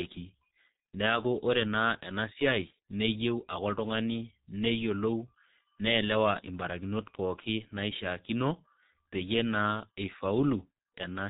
neaku ore enasiai neyieu oltungani neyiolou nielewa mbarikinot pooki naishaakino peyie na ifaulu